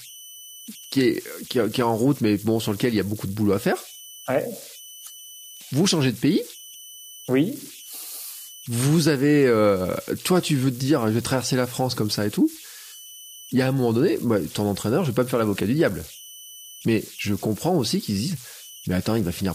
qui est, qui, est, qui est en route, mais bon, sur lequel il y a beaucoup de boulot à faire. Ouais. Vous changez de pays. Oui vous avez, euh, toi, tu veux te dire, je vais traverser la France comme ça et tout. Il y a un moment donné, bah, ton entraîneur, je vais pas me faire l'avocat du diable. Mais je comprends aussi qu'ils disent, mais attends, il va finir